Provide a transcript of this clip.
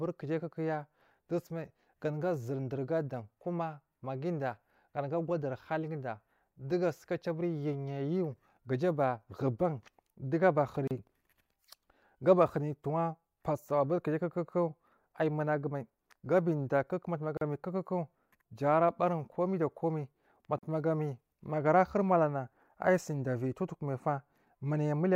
kujai kukuya kuku a sul dur ga adan magu udiya ganagu a gudari haliguda dugu suka ciaburi yu yayu gaja aba huban dugu a bahuri gaba huri towuwa basau, u kuku ayi munagu mai gaba diya kuku jan arabarin, un komai da ko mai batumagami maga arahuri malana ayisida viyi towutokumai fa ma na yi amiliya